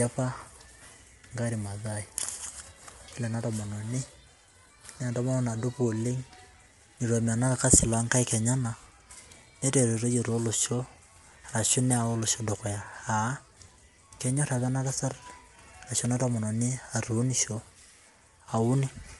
apa Wangare Mathai. Yiolo ena tomononi naa entomononi nadupa oleng' neitu emenaa orkasi loonkaik enyanak, neteretoyie tooloshon arashu neewa olosho dukuya, aa kenyor apa enatasat ashu ena tomononi atuunisho aun